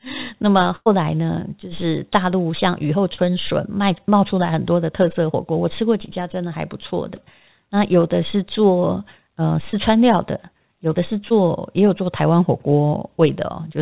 那么后来呢，就是大陆像雨后春笋卖冒出来很多的特色火锅，我吃过几家真的还不错的。那有的是做呃四川料的。有的是做，也有做台湾火锅味的，哦，就